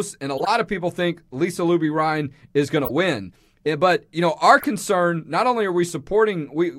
and a lot of people think Lisa Luby Ryan is going to win. Eh, but you know, our concern not only are we supporting we